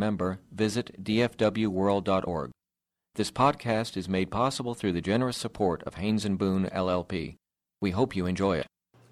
member, visit dfwworld.org. This podcast is made possible through the generous support of Haynes and Boone LLP. We hope you enjoy it.